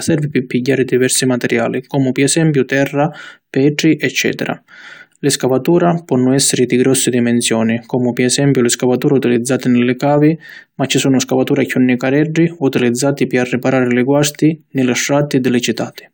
servi pi pigghiari diversi materiali comu pi esempiu terra, petri, eccetera. Li scavatura ponnu essiri di grossi dimensioni comu pi esempiu li scavatura utilizzati ni li cavi ma ci sunnu scavatura chiù nicareddi utilizzati pi arriparari li guasti ni li strati di li citati.